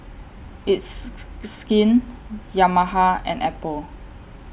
It's Skin Yamaha and Apple